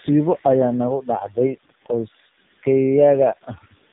Masiibo ayaa nagu dhacday qoyskayaga.